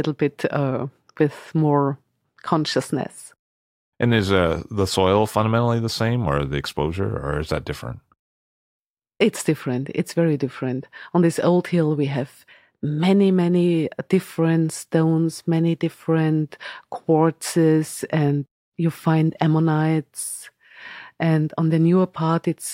bit uh, with more consciousness. And is uh, the soil fundamentally the same, or the exposure, or is that different? It's different. It's very different. On this old hill, we have many, many different stones, many different quartzes, and you find ammonites. And on the newer part, it's